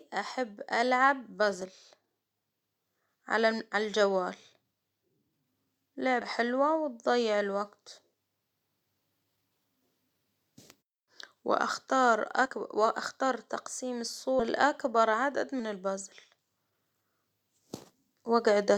أحب ألعب بازل، على ال -الجوال، لعبة حلوة وتضيع الوقت، وأختار أكب وأختار تقسيم الصورة لأكبر عدد من البزل وأقعد